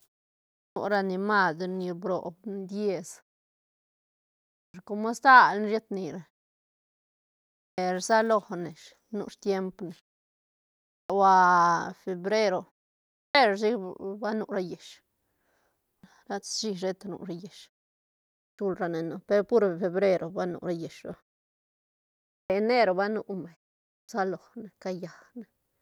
ra ni masru ni brob diez rtoshi como stal ne riet ni rashi, rsalone ish nu tiemp ne beu febrero- febrero chic ba nu ra yiësh cad shí sheta nu ra yiësh, chul ra ne nu per pur febrero vanu ra yiësh roc, apartir enero va nu ne vay, salone cayane